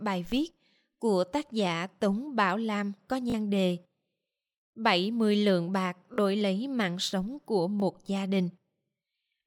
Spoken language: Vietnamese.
bài viết của tác giả Tống Bảo Lam có nhan đề 70 lượng bạc đổi lấy mạng sống của một gia đình.